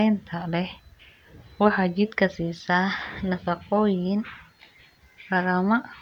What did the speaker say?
caleenta leh waxay jidhka siisaa nafaqooyin lagama